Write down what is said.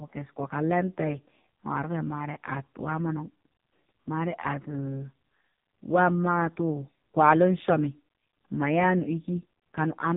pọ kẹs kwakwalamtaị ma wargọị ma at waam ma kwalụn sọọmị ma yaanụ ịkị ka nụ am